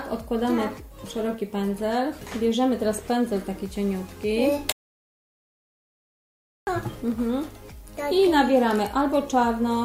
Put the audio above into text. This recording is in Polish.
Odkładamy tak. szeroki pędzel. Bierzemy teraz pędzel taki cieniutki. Mhm. Tak. I nabieramy albo czarną,